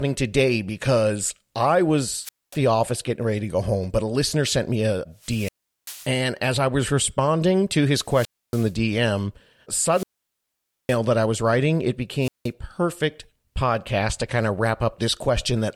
today because I was the office getting ready to go home, but a listener sent me a and as I was responding to his DM, suddenly that I was writing, it became perfect podcast to kind of wrap up this question that